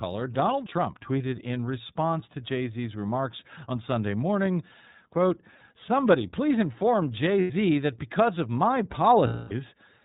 color. Donald Trump tweeted in response to Jay Z's remarks on Sunday morning. Quote, somebody please inform Jay Z that because of my policies,